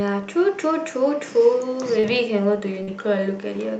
ya true true true true maybe you can go to Uniqlo and look at it